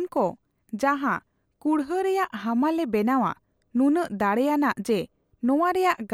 ᱫᱚᱱᱠᱚ, ᱡᱟᱦᱟᱸ ᱠᱩᱲᱦᱟᱹ ᱨᱮᱭᱟᱜ ᱦᱟᱢᱟᱞ ᱮ ᱵᱮᱱᱟᱣᱼᱟ, ᱱᱩᱱᱟᱹᱜ ᱫᱟᱲᱮᱭᱟᱱᱟᱜᱼᱟ ᱡᱮ ᱱᱚᱣᱟ ᱨᱮᱭᱟᱜ